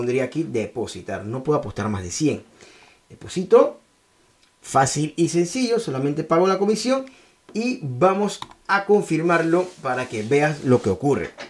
pondría aquí depositar. No puedo apostar más de 100. Deposito. Fácil y sencillo. Solamente pago la comisión. Y vamos a confirmarlo para que veas lo que ocurre.